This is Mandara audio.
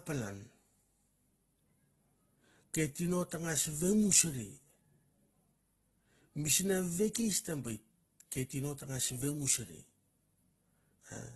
palan, ke tino tangas vamusuri misana vekis ta bet ke ke tino tangas vamusuri ma